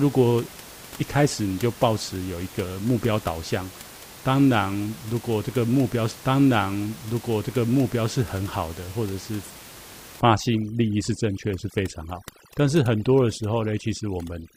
如果一开始你就抱持有一个目标导向。当然，如果这个目标是很好的，或者是发心利益是正确，是非常好。但是很多的时候呢，其实我们